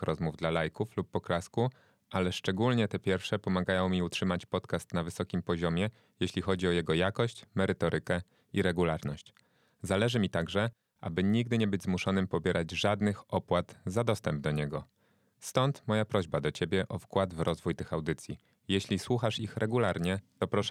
rozmów dla lajków lub poklasku, ale szczególnie te pierwsze pomagają mi utrzymać podcast na wysokim poziomie, jeśli chodzi o jego jakość, merytorykę i regularność. Zależy mi także, aby nigdy nie być zmuszonym pobierać żadnych opłat za dostęp do niego. Stąd moja prośba do Ciebie o wkład w rozwój tych audycji – jeśli słuchasz ich regularnie, to proszę